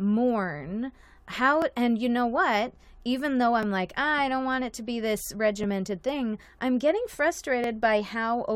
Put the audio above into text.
mourn? How and you know what? Even though I'm like, ah, I don't want it to be this regimented thing, I'm getting frustrated by how